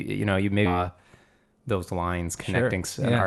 you know, you maybe draw those lines connecting sure. an yeah.